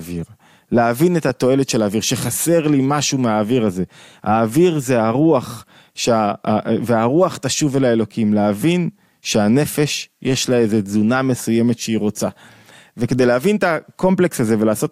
האוויר. להבין את התועלת של האוויר, שחסר לי משהו מהאוויר הזה. האוויר זה הרוח, שה... והרוח תשוב אל האלוקים, להבין שהנפש יש לה איזה תזונה מסוימת שהיא רוצה. וכדי להבין את הקומפלקס הזה ולעשות